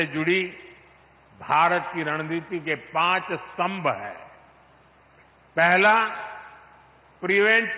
जुड़ी भारत की रणनीति के पांच स्तंभ हैं पहला प्रिवेंटिव